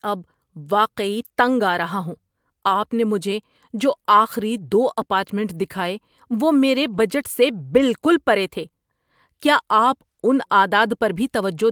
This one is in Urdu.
اب واقعی تنگ آ رہا ہوں۔ آپ نے مجھے جو آخری دو اپارٹمنٹ دکھائے وہ میرے بجٹ سے بالکل پرے تھے۔ کیا آپ ان اعداد پر بھی توجہ